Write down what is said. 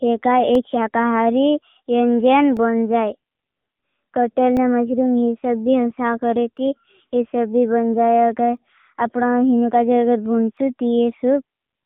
एक स्याकाहारी यंजेन बोन जाई। कटल ना मस्रुम ही सब भी हमसा करे थी। ये सब भी बोन जाए अगर अपना हीनुका जो भूंजीन हई सूप।